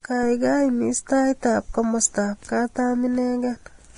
gaigai imis tait ab komostab katam inegen